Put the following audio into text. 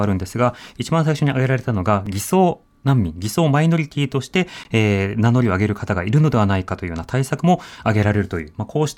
はあるんですが一番最初に挙げられたのが偽装難民、偽装マイノリティとして、えー、名乗りを上げる方がいるのではないかというような対策も挙げられるという、まあ、こうし